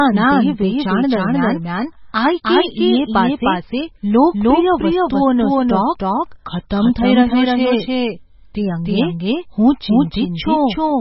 વર્ષના અંતે વેચાણ દરમિયાન આઈ.કે.ઈ.એ. પાસે લોકપ્રિય વસ્તુઓનો સ્ટોક ખતમ થઈ રહ્યો છે તે અંગે હું ચિંતિત છું.